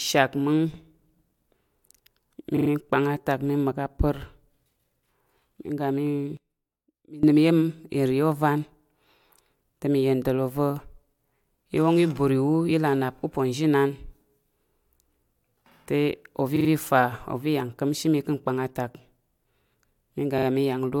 shak mmung, mi kpang atak mi mi ga mi nəm iya̱m nri. Ovan te mi yendəl obo i wong íbur iwu, i là nnap ka̱ aponzhi inan te ovo ifs ova iya ka̱mshi mi a̱ kpang atak. mi ga mi ya